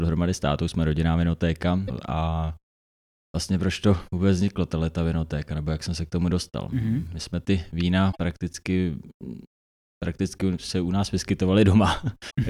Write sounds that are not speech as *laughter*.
dohromady s tátou, jsme rodinná vinotéka a vlastně proč to vůbec vzniklo, tahle ta vinotéka, nebo jak jsem se k tomu dostal. Mm-hmm. My jsme ty vína prakticky, prakticky se u nás vyskytovali doma. *laughs*